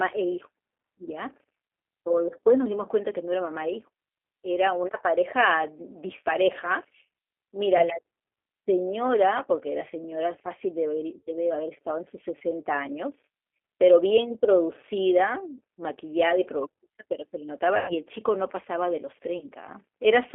e hijo, ¿ya? Pero después nos dimos cuenta que no era mamá e hijo, era una pareja dispareja. Mira, la señora, porque la señora fácil debe, debe haber estado en sus 60 años, pero bien producida, maquillada y producida, pero se le notaba, el chico no pasaba de los 30. ¿ah? Era